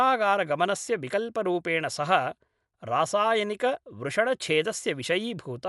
कारागारगमनस्य विकल्परूपेण सः रासायनिकवृषणछेदस्य विषयीभूतः।